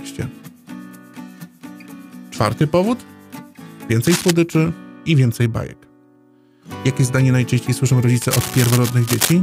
Czwarty powód? Więcej słodyczy i więcej bajek. Jakie zdanie najczęściej słyszą rodzice od pierworodnych dzieci?